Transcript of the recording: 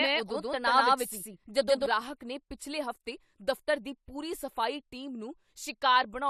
ਮੈਂ ਉਦੋਂ ਤਣਾਅ ਵਿੱਚ ਸੀ ਜਦੋਂ ਗ੍ਰਾਹਕ ਨੇ ਪਿਛਲੇ ਹਫ਼ਤੇ ਦਫ਼ਤਰ ਦੀ ਪੂਰੀ ਸਫ਼ਾਈ ਟੀਮ ਨੂੰ ਸ਼ਿਕਾਰ ਬਣਾਉਣ